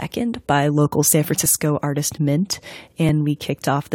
Second by local San Francisco artist Mint. And we kicked off